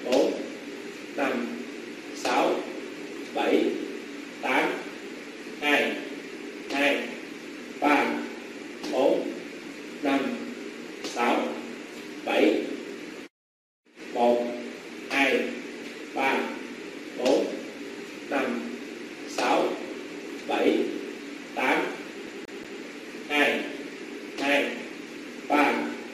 bốn năm sáu bảy tám hai hai ba bốn năm sáu bảy một